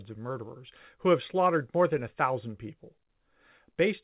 of murderers who have slaughtered more than a thousand people. Based